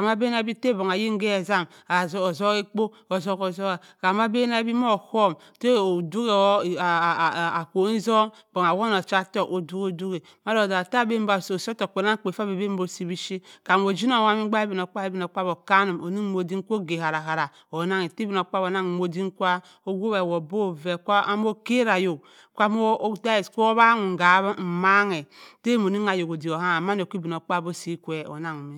Aa bẹnni ha bọng ayin mẹ e+eam azubg abọk zuk- ozuka, kambi abenni. K’ohohm ho o duk kou akwọhng isọng awonh ochaottokh o dok- odoke odo-odap si ottokh kpa nanng kpen biphyir kam oginnong wa immi è daak ibinokpaabyi ibino kpaabyi o kammum omum odim ko da gara-gara annang-ẹ tta ibinok paabyi onnong odim kuw owop ewoth bọ vep kwa m’okarri ayọk awa diss kwu owannang mo mma hẹr tta monning ayok odik ohom mando tha idinokpaabyi osi kwe onnong-a.